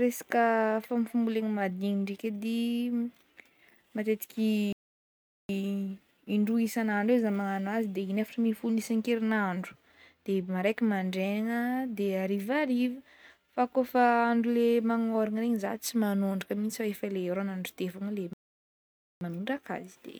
resaka fambofambolegna madinika ndraiky edy, matetiky indroa isan'andro e zaho magnano azy de in'efatra ambin'ny folo isan-kerinandro, fa kaofa andro le magnorana igny za tsy magnondraka mihintsy fa efa le oran'andro te fogna le manondraka azy de